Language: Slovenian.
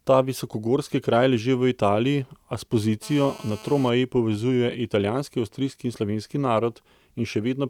Ta visokogorski kraj leži v Italiji, a s pozicijo na tromeji povezuje italijanski, avstrijski in slovenski narod, in še vedno